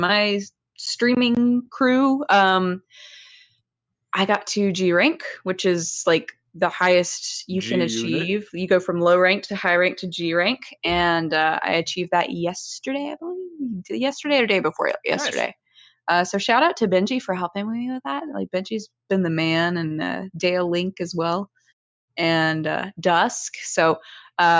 my streaming crew. Um, I got to G rank, which is like the highest you G can achieve. Unit. You go from low rank to high rank to G rank, and uh, I achieved that yesterday, I believe, yesterday or day before yesterday. Nice. Uh, so shout out to Benji for helping me with that. Like Benji's been the man, and uh, Dale Link as well and uh, Dusk. So